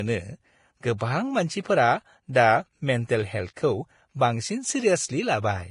मोनो गोबां मानसिफोरा दा मेन्टेल हेल्थखौ बांसिन सिरियासलि लाबाय।